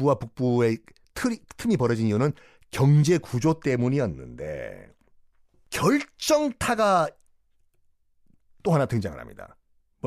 북부의 틀, 틈이 벌어진 이유는 경제 구조 때문이었는데 결정타가 또 하나 등장을 합니다.